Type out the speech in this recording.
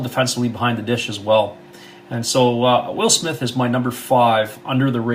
defensively behind the dish as well. And so uh, Will Smith is my number five under the